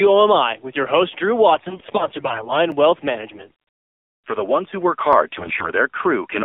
WOMI with your host, Drew Watson, sponsored by Align Wealth Management. For the ones who work hard to ensure their crew can